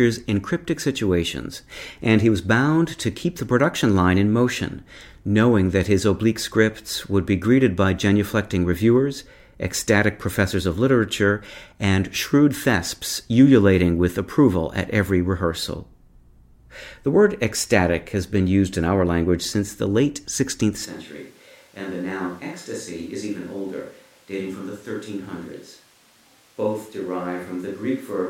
in cryptic situations, and he was bound to keep the production line in motion, knowing that his oblique scripts would be greeted by genuflecting reviewers, ecstatic professors of literature, and shrewd thesps ululating with approval at every rehearsal. The word ecstatic has been used in our language since the late 16th century, and the noun ecstasy is even older dating from the 1300s. Both derive from the Greek verb